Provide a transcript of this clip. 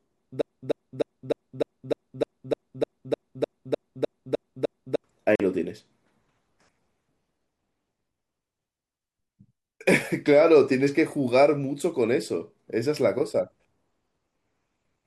da Ahí lo tienes. Claro, tienes que jugar mucho con eso. Esa es la cosa.